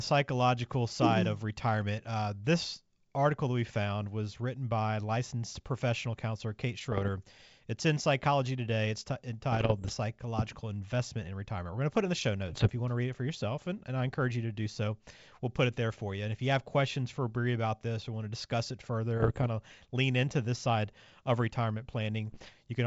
psychological side of retirement. Uh, this article that we found was written by licensed professional counselor Kate Schroeder. It's in Psychology Today. It's t- entitled The Psychological Investment in Retirement. We're going to put it in the show notes. So if you want to read it for yourself, and, and I encourage you to do so, we'll put it there for you. And if you have questions for Bree about this or want to discuss it further, kind of lean into this side of retirement planning, you can